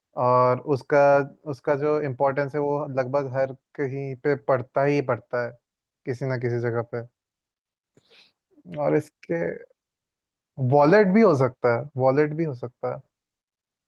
और उसका उसका जो इम्पोर्टेंस है वो लगभग हर कहीं पे पड़ता ही पड़ता है किसी ना किसी जगह पे और इसके वॉलेट भी हो सकता है वॉलेट भी हो सकता है